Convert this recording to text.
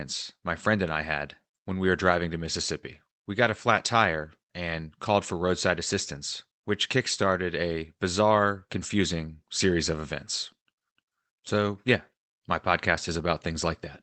my friend and I had when we were driving to Mississippi. We got a flat tire and called for roadside assistance, which kickstarted a bizarre, confusing series of events. So, yeah, my podcast is about things like that.